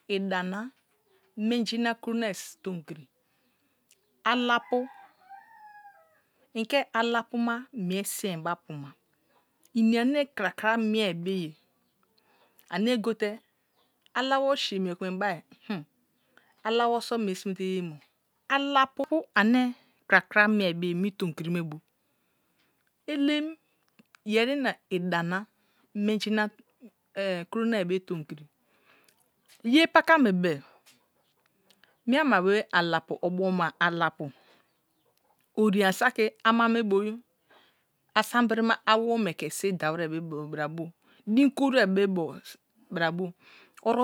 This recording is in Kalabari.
idana menji na kuro nai toukri alapu mke alapuna mie si̱n be apu mer ini ane koakta mie be ye ame gote alawo si mie ku ma inbai hmm alawo so̱ mie simete ye mie akpu ane kra kra mie be ye mi tonteri me bu elem yen na edana menji un kruro nai be tonkiri ye pakam bebe minima be alapu obuama alapre oti anisutri ama me bo asambinima awome the sibi dawire be bo brabu din horké be bu bra bas ors